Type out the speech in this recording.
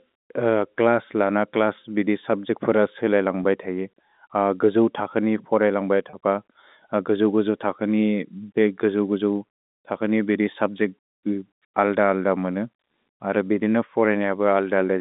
Class लन। भिदिन class बिदिन सुब्जेक् फर जेलय् लन्ग् बैथये, गुझु थकनि फोरय् लन्ग् बैथप, गुझु-गुझु थकनि, बेग् गुझु-गुझु थकनि बिदिन सुब्जेक् अल्द-अल्द मन। अरो बिदिन फोरय् नेहपे अल्द-अल्द